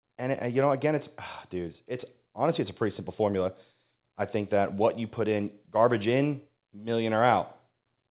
and it, uh, you know, again, it's ugh, ah, dude, it's honestly it's a pretty simple formula. I think that what you put in, garbage in, millionaire out.